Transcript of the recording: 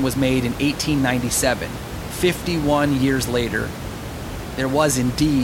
was made in 1897. 51 years later, there was indeed